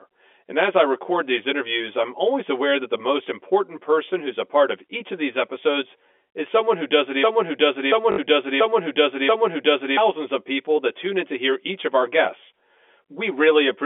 And as I record these interviews, I'm always aware that the most important person who's a part of each of these episodes is someone who doesn't even thousands of people that tune in to hear each of our guests. We really